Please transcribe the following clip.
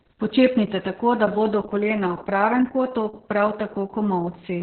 Počepnite tako, da bodo kolena v pravem kotu, prav tako komolci.